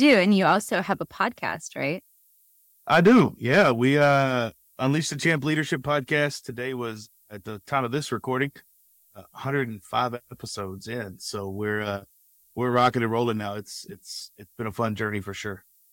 do, and you also have a podcast, right? I do. Yeah, we uh, unleash the champ leadership podcast. Today was at the time of this recording, uh, 105 episodes in, so we're uh, we're rocking and rolling now. It's it's it's been a fun journey for sure.